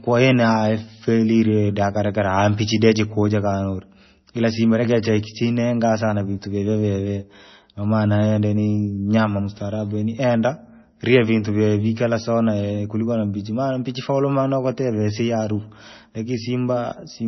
ukueina felile daakalekela mpichi dejikujaa kaali noria. Ila samba laje cheeki sinenga sana vintu vevila viha, nomanaa neyenda nii mnyama mstarabu yani enda! Aria vintu vee vikala sawa naya kuliko na mpichi maana mpichi taulumana kotee vesii ire harufu. Lakii simba!